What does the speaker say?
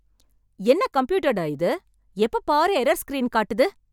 என்ன கம்ப்யூட்டர் டா இது, எப்ப பாரு எரர் ஸ்கிரீன் காட்டுது.